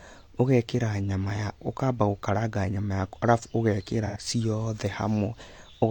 ũgekĩra nyama, ũkamba gũkaranga nyama yaku, arabu ũgekĩra ciothe hamwe